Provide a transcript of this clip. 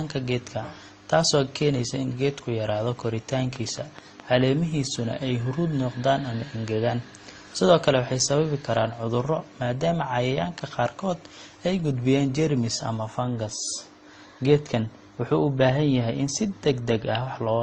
geedka, taasoo keenaysa in geedku yaraado koritaankiisa, caleemihiisuna ay huruud noqdaan ama engegaan. Sidoo kale, waxay sababi karaan cudurro, maadaama cayayaanka qaarkood ay gudbiyaan jeermis ama fangas. Geedkan wuxuu u baahan yahay in si degdeg ah wax looga